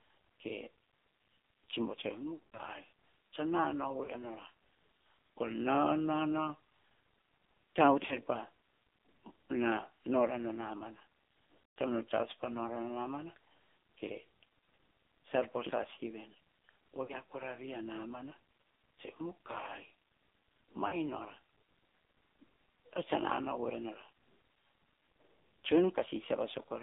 ke tsibo tsoe ene mukai. Tsa voenora kor naunau kah tavuts el pah norana nama. Ke salposa sivi sakorane pe tsibo oia kora vei ah namana ke tsibo tsoe ene mukai, mai nora. A tsa naunao voinora, tsunu ka sisava so